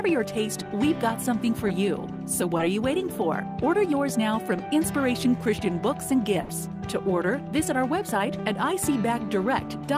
your taste, we've got something for you. So what are you waiting for? Order yours now from Inspiration Christian Books and Gifts. To order, visit our website at